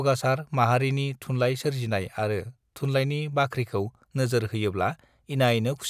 जौगासर माहारिनि थुनलाइ सोरजिनाय आरो थुनलायनि बाखिखौ नोजोर होयोब्ला इनायनो